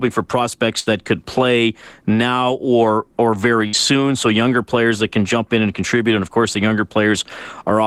for prospects that could play now or or very soon, so younger players that can jump in and contribute. And of course, the younger players are